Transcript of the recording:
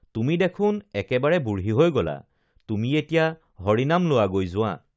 তুমি দেখোন একেবাৰে বুঢ়ী হৈ গলা তুমি এতিয়া হৰি নাম লোৱাগৈ যোৱা